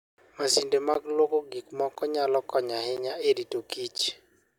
Masinde mag lwoko gik moko nyalo konyo ahinya e ritokich